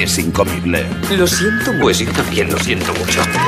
Es incomible. Lo siento Pues yo también lo siento mucho.